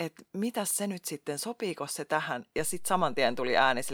että mitä se nyt sitten, sopiiko se tähän? Ja sitten saman tien tuli ääni silleen,